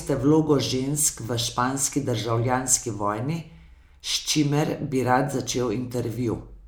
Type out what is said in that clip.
ste vlogo žensk v španski državljanski vojni, s čimer bi rad začel intervju.